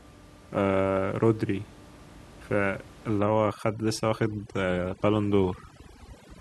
آه، رودري فاللي هو خد لسه واخد آه، بالون دور